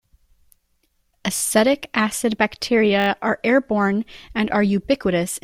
Acetic acid bacteria are airborne and are ubiquitous